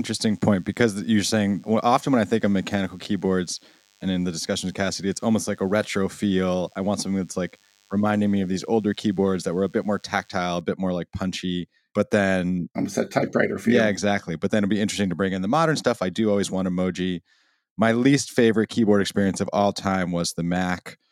interesting point because you're saying well, often when I think of mechanical keyboards and in the discussion with Cassidy, it's almost like a retro feel. I want something that's like reminding me of these older keyboards that were a bit more tactile, a bit more like punchy. But then almost that typewriter feel. Yeah, exactly. But then it'd be interesting to bring in the modern stuff. I do always want emoji. My least favorite keyboard experience of all time was the Mac